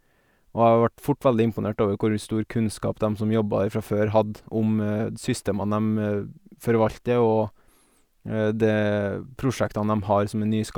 Og jeg vart fort veldig imponert over hvor stor kunnskap dem som jobba der fra før hadde om d systemene dem forvalter og det prosjektene dem har som er